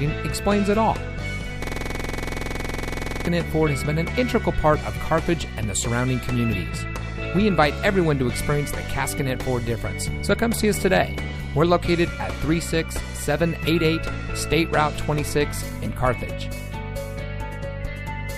explains it all. Caskinette Ford has been an integral part of Carthage and the surrounding communities. We invite everyone to experience the Caskinette Ford difference, so come see us today. We're located at 36788 State Route 26 in Carthage.